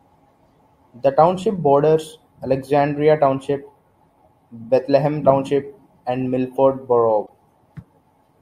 The township borders Alexandria Township, Bethlehem Township, and Milford Borough.